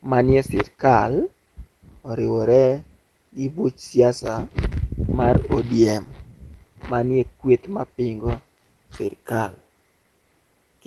manie sirkal oriwore gi buch siasa mar ODM manie kweth mapingo sirkal